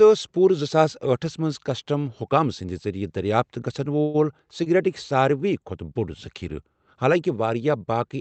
ٲس پوٗرٕ زٕ ساس ٲٹھس منٛز کسٹم حکام سٕنٛدِ ذٔریعہٕ دریافت گژھَن وول سگریٹٕکۍ سارۍوٕے کھۄتہٕ بوٚڑ ذخیرٕ، حالانٛکہِ واریٛاہ باقٕے